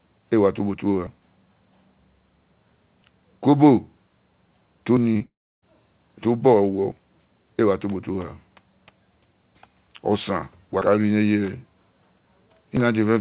éè wa to ubo tí uwo gháà kobo tí o ní tí o bọghọ uwo éè wa to ubo. tí uwo gháà osààn wo wa ka rì ní ẹye we igháàn we dede